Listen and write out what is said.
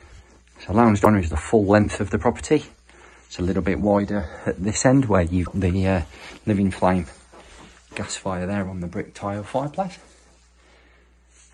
The lounge diner is the full length of the property. It's a little bit wider at this end where you've got the uh, living flame gas fire there on the brick tile fireplace.